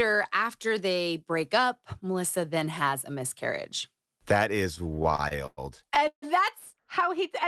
later, after they break up, Melissa then has a miscarriage. That is wild. And that's how he and he doesn't